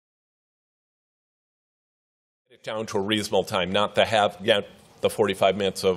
of efforts, and this way we can get us get it down to a reasonable time, not to have you know, the 45 minutes of